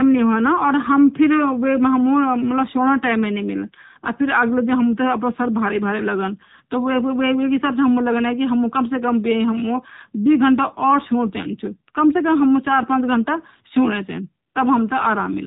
नई हौंडा फिर वे माँ हम जनन सोना टाइम हे नई मिलन फिर अगला दिन सर भारी भारी लगदु फिर हम सोचन लगदा की काम से काम दो घंटा और सोइ चेंडू काम से कम चार पांच घंटा सोडे चेंडू तब्ब हुमते आराम मिलन